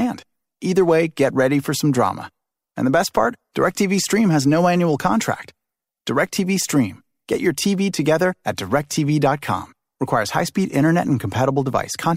demand. Either way, get ready for some drama. And the best part? DirecTV Stream has no annual contract. DirecTV Stream. Get your TV together at directv.com. Requires high speed internet and compatible device. Content